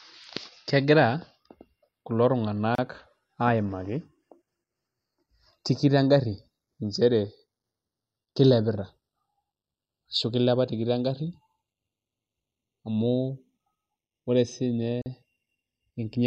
Kegira kulo tung'anak aimaki tikit engarri nchere kilepita ashu kilepa tikit engarri amu ore siinye